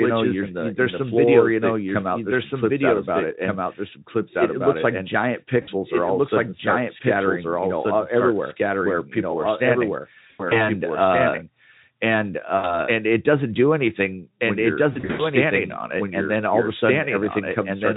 glitches in the in the floor you know you're you, there's some videos that come out there's some clips out about it and it, it, looks like giant pixels are all of a sudden start scattering you know uh, everywhere where people are standing and uh and it doesn't do anything when you're you're standing on it and then all of a sudden everything comes starts